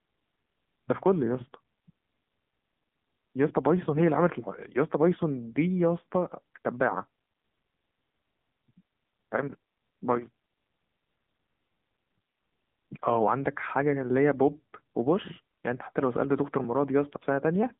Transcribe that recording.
ده في كله يا اسطى يا اسطى بايثون هي اللي عملت الح- يا اسطى بايثون دي يا اسطى تباعة فاهم بايثون اه وعندك حاجة اللي هي بوب وبوش يعني انت حتى لو سألت دكتور مراد يا اسطى في سنة تانية